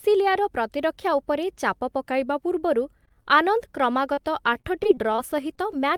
ସିସିଲିଆର ପ୍ରତିରକ୍ଷା ଉପରେ ଚାପ ପକାଇବା ପୂର୍ବରୁ, ଆନନ୍ଦ କ୍ରମାଗତ ଆଠଟି ଡ୍ର ସହିତ ମ୍ୟାଚ୍‌